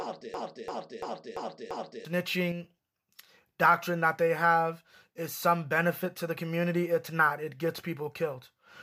about this. snitching doctrine that they have is some benefit to the community. It's not. It gets people killed.